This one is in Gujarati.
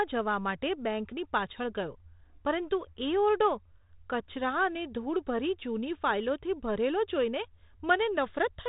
જવા માટે બેંકની પાછળ ગયો, પરંતુ એ ઓરડો કચરા અને ધૂળભરી જૂની ફાઈલોથી ભરેલો જોઈને મને નફરત